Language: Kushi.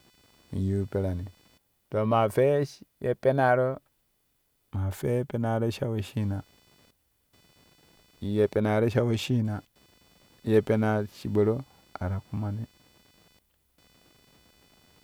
yiu perani to maa fwe ye penaro maa fwe ye penaro sha wesshina ye penaro sha wesshina ye penas shboro a ta kumani